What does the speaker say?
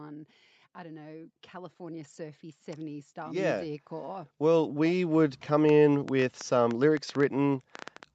one"? I don't know, California surfy '70s style yeah. music, or well, we would come in with some lyrics written